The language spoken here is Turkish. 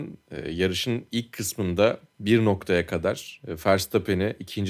e, yarışın ilk kısmında bir noktaya kadar e, Verstappen'i ikinci